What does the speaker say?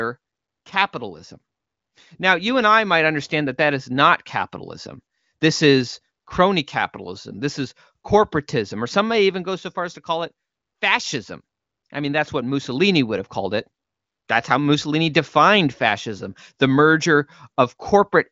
capitalism. Now, you and I might understand that that is not capitalism. This is crony capitalism. This is corporatism, or some may even go so far as to call it fascism. I mean, that's what Mussolini would have called it. That's how Mussolini defined fascism the merger of corporate